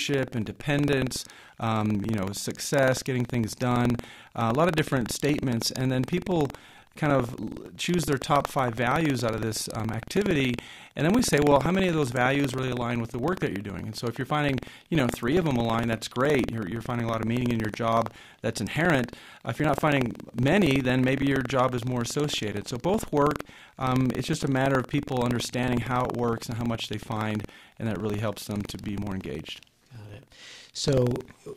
leadership, independence, um, you know, success, getting things done, uh, a lot of different statements. And then people kind of choose their top five values out of this um, activity. And then we say, well, how many of those values really align with the work that you're doing? And so if you're finding, you know, three of them align, that's great. You're, you're finding a lot of meaning in your job that's inherent. Uh, if you're not finding many, then maybe your job is more associated. So both work. Um, it's just a matter of people understanding how it works and how much they find, and that really helps them to be more engaged. So,